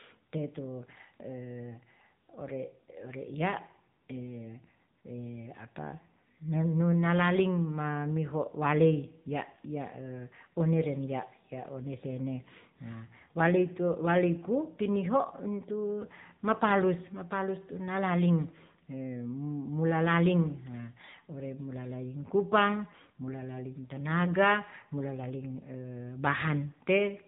te tu ore iya' nulalaling ma miho waley yaiya' oneren ya' ya onesene waliku piniho mapalus mapalus tu nalaling mulalaling, ore' mula laling kupang, mulalaling tanaga mulalaling bahan te